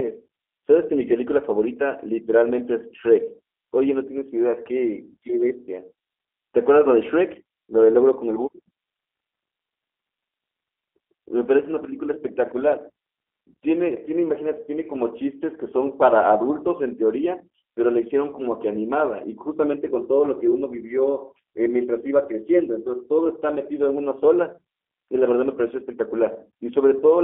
Sabes que mi película favorita literalmente es Shrek. Oye, no tienes idea, qué, qué bestia. ¿Te acuerdas la de Shrek? La del logro con el burro. Me parece una película espectacular. Tiene, tiene, imagínate, tiene como chistes que son para adultos en teoría, pero la hicieron como que animada y justamente con todo lo que uno vivió eh, mientras iba creciendo. Entonces, todo está metido en una sola y la verdad me pareció espectacular. Y sobre todo